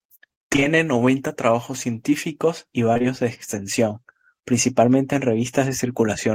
Tiene noventa trabajos científicos y varios de extensión, principalmente en revistas de circulación